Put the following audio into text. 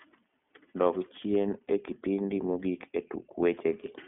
dog chien e kipindi mogik e tuk weche gi